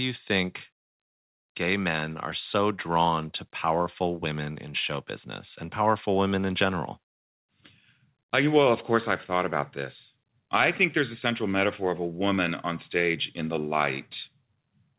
you think gay men are so drawn to powerful women in show business and powerful women in general? I, well, of course, I've thought about this. I think there's a central metaphor of a woman on stage in the light,